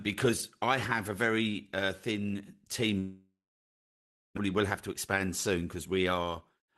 because I have a very uh, thin team probably will have to expand soon because we are